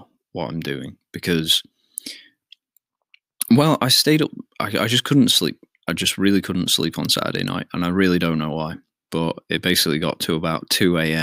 what I'm doing because, well, I stayed up, I, I just couldn't sleep. I just really couldn't sleep on Saturday night, and I really don't know why, but it basically got to about 2 a.m.